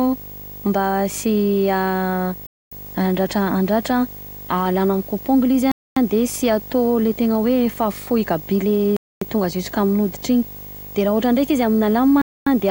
mba sy handratra handratra alana amin'ny coup ongle izy an de sy atao ilay tegna hoe efa foika be le tonga jusqu’àmin'ny hoditra iny,.de raha ohatra ndreka izy aminà lama de